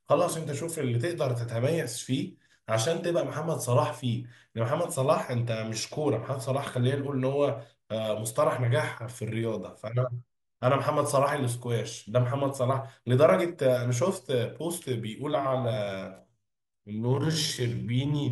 خلاص أنت شوف اللي تقدر تتميز فيه عشان تبقى محمد صلاح فيه لأن محمد صلاح أنت مش كورة محمد صلاح خلينا نقول إن هو آه، مصطلح نجاح في الرياضة فأنا أنا محمد صلاح الاسكواش ده محمد صلاح لدرجة آه، أنا شفت بوست بيقول على نور الشربيني